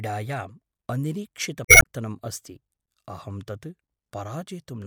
क्रीडायाम् अनिरीक्षितपरिवर्तनम् अस्ति। अहं तत् पराजेतुं